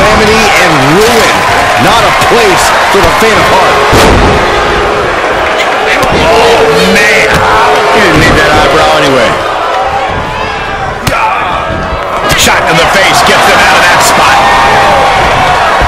and ruin. Not a place for the faint of heart. Oh, man. He didn't need that eyebrow anyway. Shot to the face gets him out of that spot.